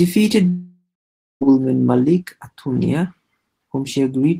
defeated nobleman Malik Altunia whom she agreed